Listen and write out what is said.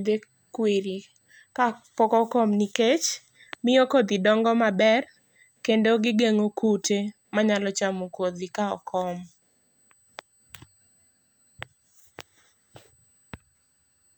yedhe kwiri ka pok okom nikech miyo kodhi dongo maber kendo gi geng'o kute ma nyalo chamo kodhi ka okom